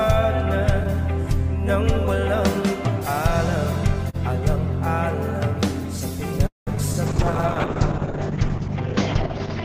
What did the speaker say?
time.